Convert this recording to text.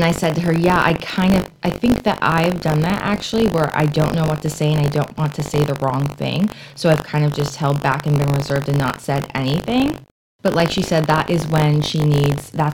i said to her yeah i kind of i think that i've done that actually where i don't know what to say and i don't want to say the wrong thing so i've kind of just held back and been reserved and not said anything but like she said, that is when she needs, that's